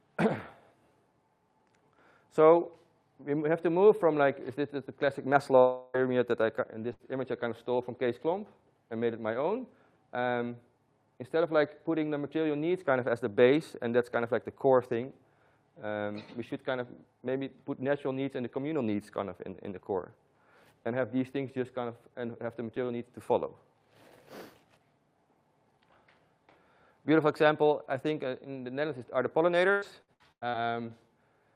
so we have to move from like, is this the classic Maslow pyramid that I, in this image I kind of stole from Kees Klomp and made it my own. Um, instead of like putting the material needs kind of as the base, and that's kind of like the core thing, um, we should kind of maybe put natural needs and the communal needs kind of in, in the core and have these things just kind of, and have the material needs to follow. Beautiful example, I think uh, in the Netherlands are the pollinators. Um,